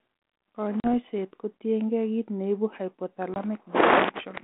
Kanyoiset kotiengei kiit neibu hypothalamic dysfunction